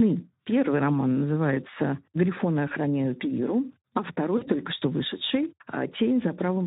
Первый роман называется «Грифоны охраняют лиру», а второй, только что вышедший, «А, «Тень за правым